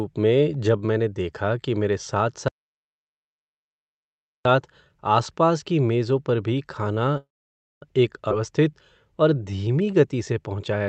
रूप में जब मैंने देखा कि मेरे साथ साथ आसपास की मेजों पर भी खाना एक अव्यवस्थित और धीमी गति से पहुंचाया